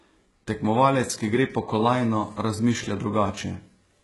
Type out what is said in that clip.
Tekmovalec, ki gre po kolajno, razmišlja drugače.